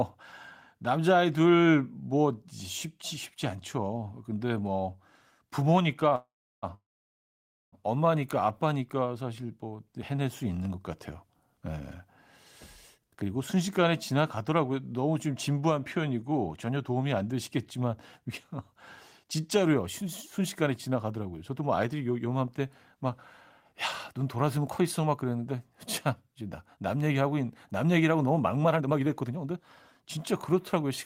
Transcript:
남자아이 둘 뭐 쉽지 쉽지 않죠. 근데 뭐 부모니까, 엄마니까, 아빠니까 사실 뭐 해낼 수 있는 것 같아요. 예. 그리고 순식간에 지나가더라고요. 너무 지금 진부한 표현이고 전혀 도움이 안 되시겠지만 진짜로요. 순식간에 지나가더라고요. 저도 뭐 아이들이 요, 요맘때 막 야, 눈 돌아서면 커 있어 막 그랬는데 참 이제 나, 남 얘기하고 있, 남 얘기라고 너무 막말하는데 막 이랬거든요. 근데 진짜 그렇더라고요. 시간